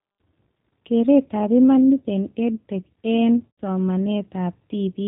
Keretab imanit eng EdTech eng smanetab tibik